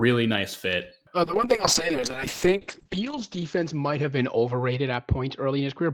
really nice fit. Uh, the one thing I'll say there is that I think Beal's defense might have been overrated at points early in his career,